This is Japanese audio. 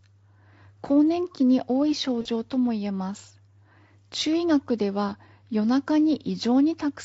更年期に多い症状とも言えます。中医学では夜中に異常にたく